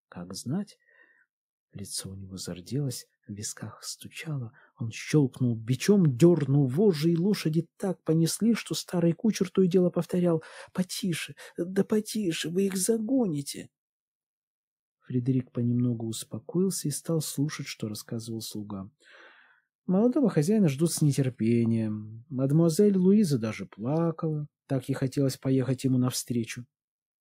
как знать... Лицо у него зарделось, в висках стучало. Он щелкнул бичом, дернул вожжи, и лошади так понесли, что старый кучер то и дело повторял «Потише, да потише, вы их загоните!» Фредерик понемногу успокоился и стал слушать, что рассказывал слуга. Молодого хозяина ждут с нетерпением. Мадемуазель Луиза даже плакала. Так ей хотелось поехать ему навстречу.